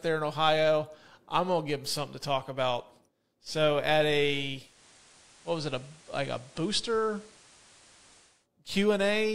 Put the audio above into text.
there in Ohio, I'm gonna give them something to talk about. So at a what was it a like a booster Q and A,